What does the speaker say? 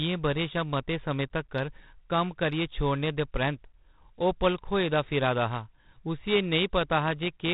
बीएं बʼरें शा मते समें तक्कर कम्म करियै छोड़ने दे परैंत्त, ओह् भलखोए दा फिरा दा हा, उस्सी एह्‌ नेईं पता हा जे केह्‌